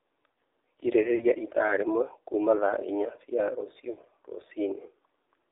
Girĩrĩria ĩthaa rĩmwe kuuma thaa inya cia rũciũ rũcinĩ